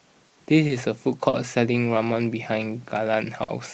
this is a food court selling Ramen behind Garland's house